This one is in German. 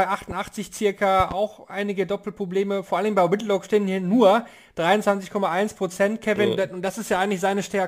88 circa, auch einige Doppelprobleme. Vor allem bei Whitlock stehen hier nur 23,1 Prozent, Kevin. Mhm. Und das ist ja eigentlich seine Stärke.